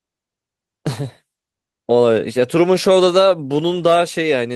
Olabilir. İşte Truman Show'da da bunun daha şey yani